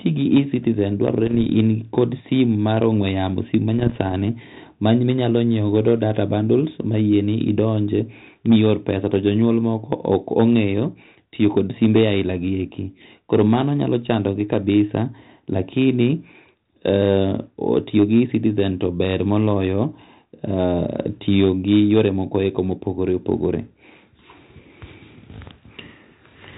gi eCitizen dwarore ni in kod simu mar ogwe yamo simu ma nya sani ma inyalo ngiewo go data bundles ma yieni idonji mi ior pesa to jo nyuol moko ok ongeyo tiyo kod simbe aina gi eki koro mano nyalo chando gi kabisa lakini tiyo gi eCitizen to ber moloyo tiyo gi yore moko ma opogore opogore.